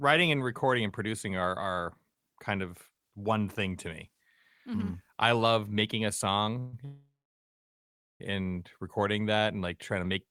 writing and recording and producing are are kind of one thing to me. Mm-hmm. Mm. I love making a song and recording that and like trying to make